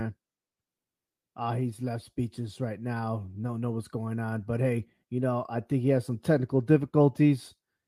man? Uh, he's left speeches right now. No, know what's going on, but hey, you know, I think he has some technical difficulties,